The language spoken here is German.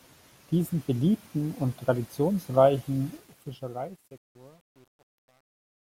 Diesem beliebten und traditionsreichen Fischereisektor gehen offenbar die klaren